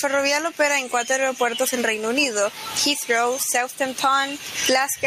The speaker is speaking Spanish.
Ferrovial opera cuatro aeropuertos en Reino Unido: Heathrow, Southampton, Glasgow